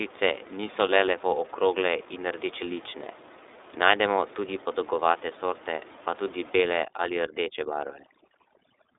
Redkvice niso le lepo okrogle in rdečelične, najdemo tudi podolgovate sorte pa tudi bele ali rdeče barve.